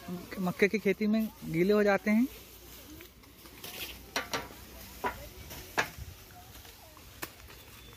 मक्के की खेती में गीले हो जाते हैं